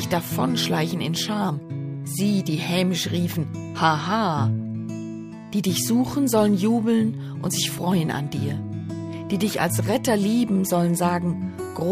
davonschleichen in Scham. Sie, die hämisch riefen, Haha. Die dich suchen, sollen jubeln und sich freuen an dir die dich als Retter lieben, sollen sagen,